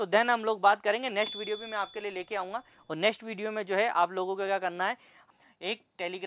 तो देन हम लोग बात करेंगे नेक्स्ट वीडियो भी मैं आपके लिए लेके आऊँगा और नेक्स्ट वीडियो में जो है आप लोगों को क्या करना है एक टेलीग्राम